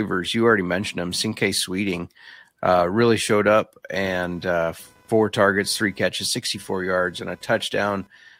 waivers. You already mentioned him, Sinke Sweeting, uh, really showed up and uh, four targets, three catches, 64 yards, and a touchdown.